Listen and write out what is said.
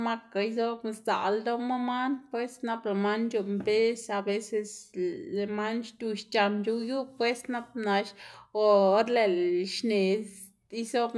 mak izobna sdzaꞌl ldoꞌma man pues nap lëꞌ man c̲h̲uꞌnn bis aveces lëꞌ man xduꞌx c̲h̲an c̲h̲ow yu pues nap nax o or lëꞌlá xneꞌ izobna